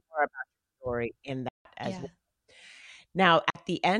more about your story in that as yeah. well now at the end